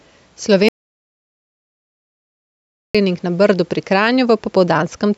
Slovenska trening na Brdu pri Kranju v popoldanskem